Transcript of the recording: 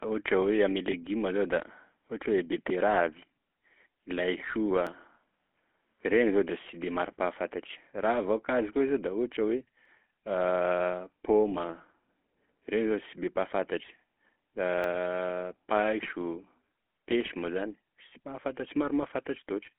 ohatra zao ame legimo zao da beteravy, laisoa, iregny zao sy be mpahafantatry aminay aty, raha voakazo koa zao da ohatra hoe poma ireny zao sy be mpahafantatry, da paiso, peso moa zany, sy be mpahafantatry sy maro mahafantatry loatry.